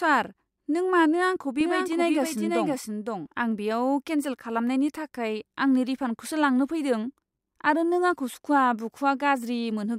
सार, नों मानो आंखौ बेबायदि नायगासिनो दं? आं बेयाव केन्सेल खालामनायनि थाखाय आंनि रिफान्डखौसो लांनो फैदों आरो नों आंखौ सुखुआ बुखुआ गाज्रि